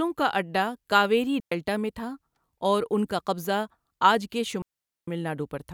کا اڈہ کاویری ڈیلٹا میں تھا اور ان کا قبضہ آج کے شمالی تامل ناڈو پرتھا۔